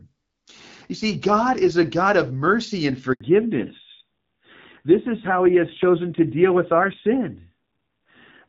You see, God is a God of mercy and forgiveness. This is how He has chosen to deal with our sin